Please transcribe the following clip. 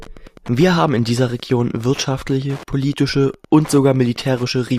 Wir haben in dieser Region wirtschaftliche, politische und sogar militärische